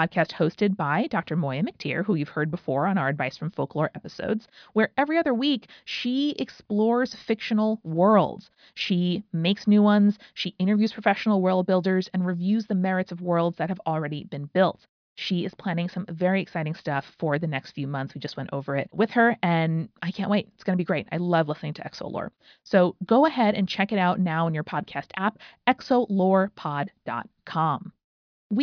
podcast hosted by Dr. Moiya McTier, who you've heard before on our Advice from Folklore episodes, where every other week she explores fictional worlds. She makes new ones, she interviews professional world builders, and reviews the merits of worlds that have already been built. She is planning some very exciting stuff for the next few months. We just went over it with her, and I can't wait. It's going to be great. I love listening to Exolore. So go ahead and check it out now in your podcast app, exolorepod.com. We